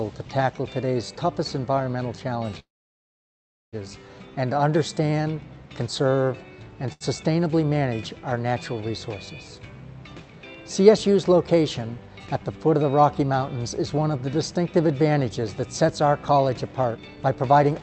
to tackle today's toughest environmental challenges and to understand, conserve, and sustainably manage our natural resources. CSU's location at the foot of the Rocky Mountains is one of the distinctive advantages that sets our college apart by providing